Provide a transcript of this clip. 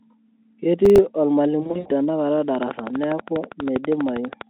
ketii olmalimui tenakata darasa neeku meidimayu